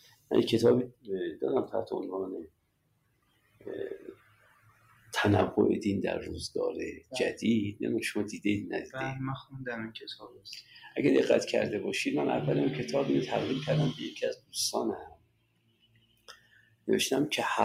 من کتابی دادم تحت عنوان تنوع دین در روزگار بله. جدید نمیدونم شما دیدید ندیدید بله، من خوندم این کتاب اگه دقت کرده باشید من اول اون کتاب رو تقدیم کردم به یکی از دوستانم نوشتم که حق